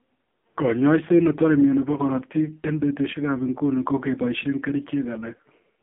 Konyoiset netore myoni bo korotik en betusiek ab inguni koboisien kerichek alak